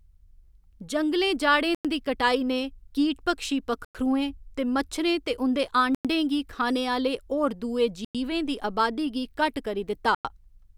जंगलें जाड़ें दी कटाई ने कीटभक्षी पक्खरुएं ते मच्छरें ते उं'दे आंडें गी खाने आह्‌‌‌ले होर दुए जीवें दी अबादी गी घट्ट करी दित्ता।